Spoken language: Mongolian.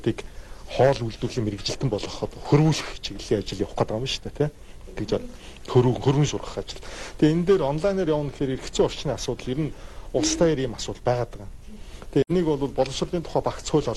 хоол үйлдвэрлэлийн мэрэгжилтэн болгох хөрвүүлэх чиглэлийн ажил явах гэдэг юм шүү дээ тийм гэж хөрвөн хөрвөн сургах ажил. Тэгээ энэ дээр онлайнаар явна гэхээр эргэцүү орчны асуудал ер нь улс таяр ийм асуудал байгаад байгаа. Тэгээ энийг бол боловсролын тухай багц хууль орж